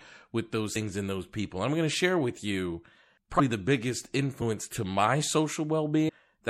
with those things and those people. I'm going to share with you probably the biggest influence to my social well being